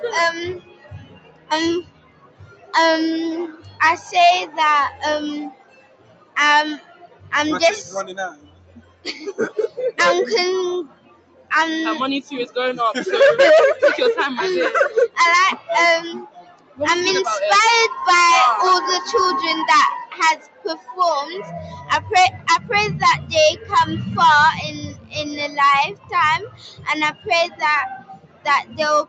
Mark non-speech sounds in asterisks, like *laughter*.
um, um, um, I say that um, um, I'm My just running out. I'm con. I'm. Our money too is going up, so *laughs* take your time, my dear. I like um. I'm inspired by ah. all the children has performed. I pray, I pray that they come far in, in a lifetime and I pray that, that they'll